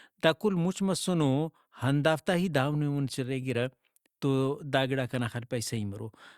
دا کل مُچ مسنو ہندافتا ہی دامون ایمون چرینگرہ تو دا گڑا کنا خیال پائے سہی مرو۔